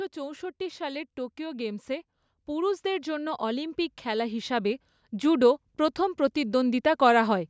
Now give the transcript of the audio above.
চৌষট্টি সালের টোকিও গেমসে পুরুষদের জন্য অলিম্পিক খেলা হিসেবে জুডো প্রথম প্রতিদ্বন্দ্বিতা করা হয়।